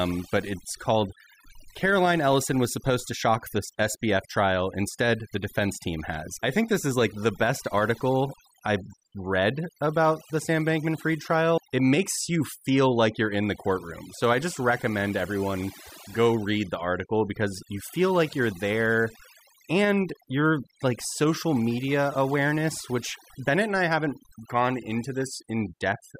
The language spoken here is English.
um, but it's called Caroline Ellison was supposed to shock the SBF trial. Instead, the defense team has. I think this is like the best article I've read about the Sam Bankman Fried trial it makes you feel like you're in the courtroom. So I just recommend everyone go read the article because you feel like you're there and your like social media awareness, which Bennett and I haven't gone into this in depth